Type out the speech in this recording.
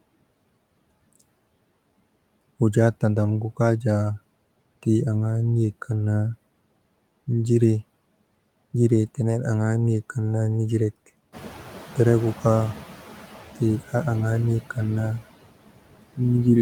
wujaa tandamgu kaa jaa aŋaa niyek kan naa nijire, njiree tenen aŋaa niyek kan naa nijirek ti, beregu kaa tii kaa aŋaa niyek kan naa nijirek